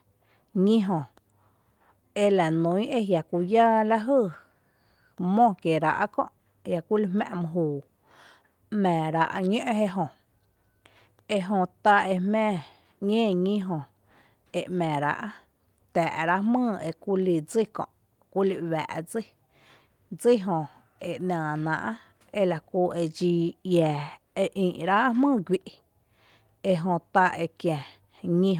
ñí jö e laǿ nún e jiä' kú yáa la jy mó kieerá' kö' a jiⱥ' kuli jmⱥ' mɨ juu 'mⱥráá' ñǿ' jéjö ejö tá ejmⱥⱥ ñée ñí jö tⱥⱥ' ráa' jmɨɨ ekulí dsí e kúli uⱥⱥ' dsí, dsí jö e nⱥⱥ náa' ela kú e dxii iⱥⱥ, e ïï' ráa' jmɨɨ e guɨ', ejö tá e kiä ñí